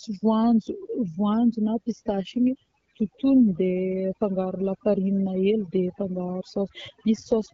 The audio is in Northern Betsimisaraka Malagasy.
voanjo, voanjo na pistache igny, totigny de afangaro lafarigny hely de afangaro sosy, misy